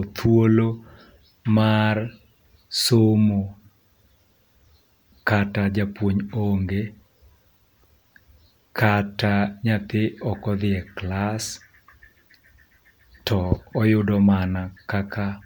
thuolo mar somo kata japuonj onge, kata nyathi ok odhie klas to oyudo mana kaka